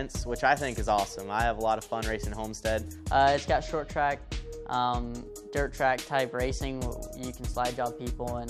fence, which I think is awesome. I have a lot of fun racing Homestead. Uh, it's got short track, um, dirt track type racing, you can slide job people and,